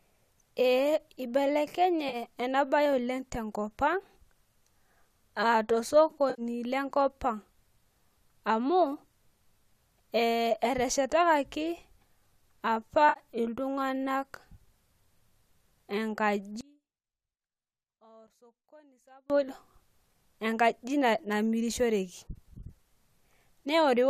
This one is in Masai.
ee ibelenye ena baye oleng' tenkopang' aa tosokoni lenkopang' amu eteshetakaki, apa iltung'anak aa enkaji aa osokoni sapuk engaji namirishoreki, neworiwori